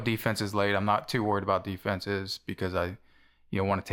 defenses late. I'm not too worried about defenses because I, you know, want to